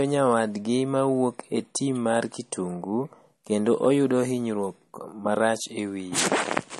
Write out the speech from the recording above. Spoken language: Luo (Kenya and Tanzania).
nyawadgi mawuok e tim mar kitungu, kedo oyudo ninyruok marach e wiye.